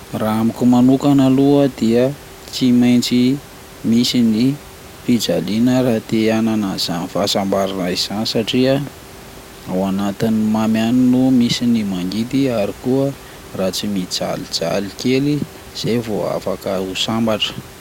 Raha amiko manokana aloha dia tsy maitsy misy ny fijaliana raha te hanana anizany fahasambarana izay satria ao anatin'ny mamy ihany no misy ny mangidy ary koa raha tsy mijalijaly kely izay vao afaka ny ho sambatra.